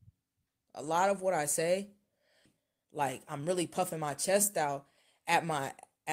a lot of what I say, like I'm really puffing my chest out at my